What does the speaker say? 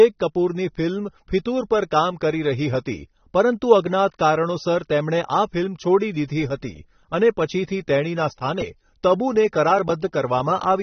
કપૂરની ફિલ્મ 'ફિતૂર' પર કામ કરી રહી હતી, પરંતુ અજ્ઞાત કારણોસર તેમણે આ ફિલ્મ છોડી દીધી હતી અને પછીથી તેણીના સ્થાને તબુને કરારબદ્ધ કરવામાં આવી